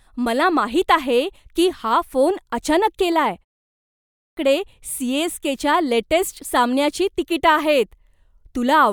मला माहित आहे की हा फोन अचानक केलाय माझ्याकडे सी.एस.के.च्या लेटेस्ट सामन्याची तिकिटं आहेत. तुला